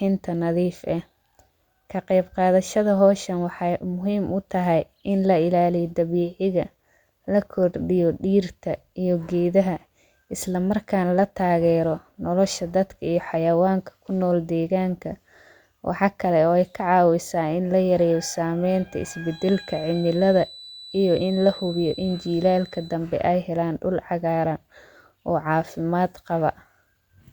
bixinta nadiif eh. Ka qaybqadashada hawshan waxay muhiim u tahay in la ilaaliyo dabiiciga lakordhiyo dhirta iyo geedaha islamarkana la taagero nolasha dadka iyo xayawanka ku nool deeganka waxaa kale oo ay kacaawisa in layareeyo sameynta is bedelka cimilada iyo in lahubiyo in jilaalka dambe ay helan dhul cagaaran oo caafimad qaba.